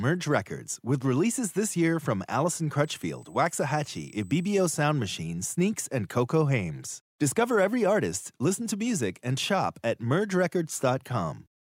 Merge Records, with releases this year from Allison Crutchfield, Waxahatchee, Ibibio Sound Machine, Sneaks, and Coco Hames. Discover every artist, listen to music, and shop at mergerecords.com.